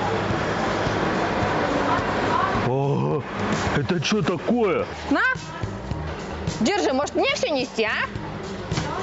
О, это что такое? На, держи, может мне все нести, а?